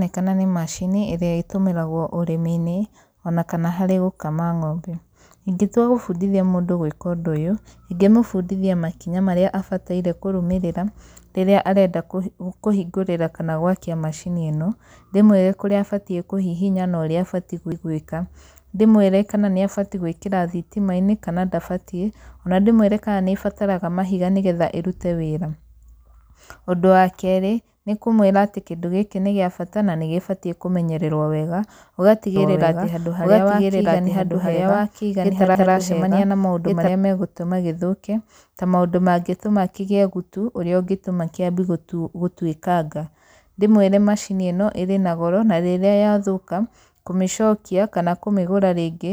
ĩronekana nĩ macini ĩrĩa ĩtũmĩragwo ũrĩmi-inĩ, ona kana harĩ gũkama ng'ombe. Ingĩtua gũbundithia mũndũ gwĩka ũndũ ũyũ, ingĩmũbundithia makinya marĩa abataire kũrũmĩrĩa, rĩrĩa arenda kũhingũrĩra kana gwakia macini ĩno. Ndĩmwĩre kũrĩa abatiĩ kũhihinya na ũrĩa abatiĩ gwĩka. Ndĩmwĩre kana nĩ abatiĩ gwĩkĩra thitima-inĩ kana ndabatiĩ, ona ndĩmwĩre kaa nĩ ĩbataraga mahiga nĩ getha ĩrute wĩra. Ũndũ wa keerĩ, nĩ kũmwĩra atĩ kĩndũ gĩkĩ nĩ gĩa bata na nĩ gĩbatiĩ kũmenyererwo wega ũgatigĩrĩra atĩ handũ harĩa wakĩiga nĩ handũ hega gĩtaracemania na maũndũ marĩa megũtũma gĩthũke ta maũndũ mangĩtũma kĩgĩe gutu ũrĩa ũngĩtuma kiambie gũtuĩkanga. Ndĩmwĩre macini ĩno ĩrĩ goro, na rĩrĩa yathũũka, kũmĩcokia kana kũmĩgũra rĩngĩ